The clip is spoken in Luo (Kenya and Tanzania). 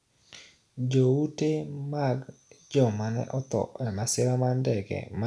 Joute mag jomane otho e masira mar ndege ma